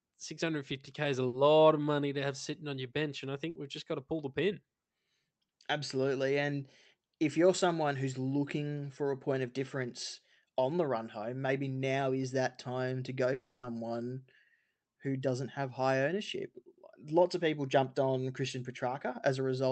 650k is a lot of money to have sitting on your bench, and I think we've just got to pull the pin. Absolutely. And if you're someone who's looking for a point of difference on the run home, maybe now is that time to go someone who doesn't have high ownership. Lots of people jumped on Christian Petracca as a result